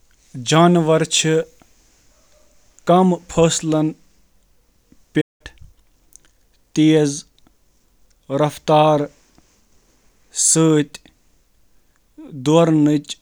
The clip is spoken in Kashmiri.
چیتا چھِ کم فٲصلَن پٮ۪ٹھ تیز رفتارٕ سۭتۍ دورنٕچ